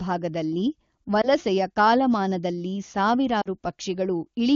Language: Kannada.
ಹೃದಯಭಾಗದಲ್ಲಿ, ವಲಸೆಯ ಕಾಲಮಾನದಲ್ಲಿ ಸಾವಿರಾರು ಪಕ್ಷಿಗಳು